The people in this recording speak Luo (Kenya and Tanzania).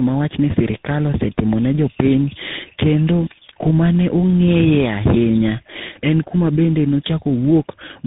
mawach ni sirikal osetimo ne jopiny, kendo kuma ne ongeye ahinya en kuma bende nochak owuok